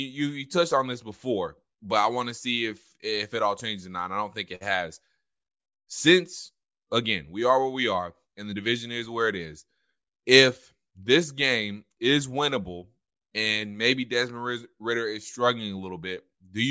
you, you, you touched on this before, but I want to see if if it all changes or not. I don't think it has. Since again, we are where we are, and the division is where it is. If this game is winnable, and maybe Desmond Ridder is struggling a little bit, do